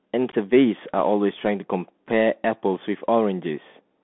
and surveys are always trying to compare apples with oranges